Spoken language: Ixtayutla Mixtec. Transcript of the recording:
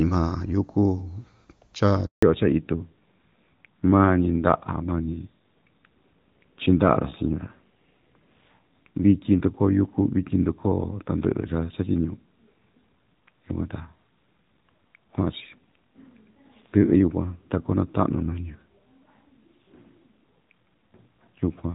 maa yuku cha tyiꞌyo chaꞌa itu maa‑ñi ndyaꞌa maa‑ñi chiꞌin ndaꞌa‑ra styñu‑ra vityin indukoo yuku vityin ndukoo tandɨꞌɨ cha chatyiñu yukuan ta kuaꞌan‑chi ndɨꞌɨ yukuan ta kuana taꞌnu nɨñɨ yukuan